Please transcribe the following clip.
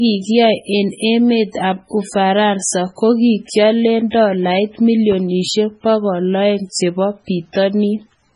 nekikiyoe eng emet ab Ufaransa kokikiolen dolait milionishek 200 chebo Bitonin